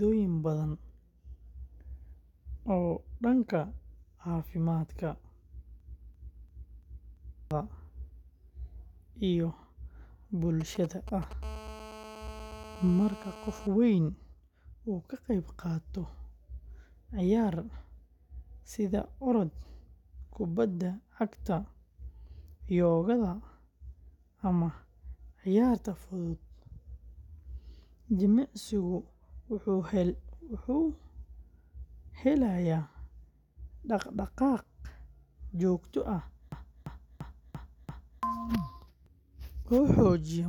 badan oo dhanka caafimaadka, iyo bulshada ah; marka qof weyn uu ka qayb qaato ciyaar, sida orod, kubbadda cagta, yoga, ama ciyaaraha fudud, jirkiisu wuxuu helayaa dhaqdhaqaaq joogto ah xoojiya